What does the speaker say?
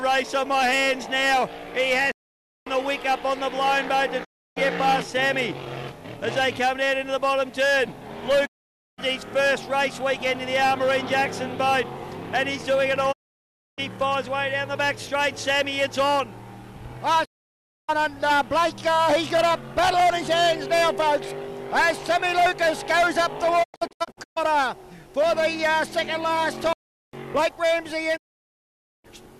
race on my hands now. He has the wick up on the blown boat to get past Sammy. As they come down into the bottom turn, Lucas, his first race weekend in the Armorine Jackson boat. And he's doing an awesome he fires way down the back straight. Sammy, it's on. Oh, and uh, Blake, uh, he's got a battle on his hands now, folks, as Sammy Lucas goes up towards the top corner for the uh, second last time. Blake Ramsey in